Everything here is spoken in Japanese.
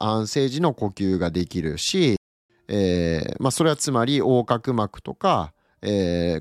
安静時の呼吸ができるし、えー、まあ、それはつまり横隔膜とか、えー、